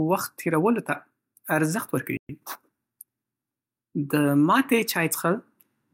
وخت تېرولو ته ارزښت ورکوي. د "ماتې" چای څښل